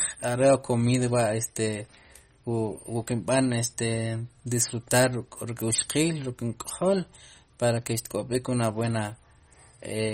are' komiid wa wu kinb'an este disfrutar ruk' wxqiil ruk'nk'jol para ke xtk'ob'ik una buena